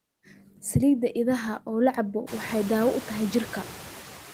Saliida idaha oo la cabbo waxay dawo u tahay jidhka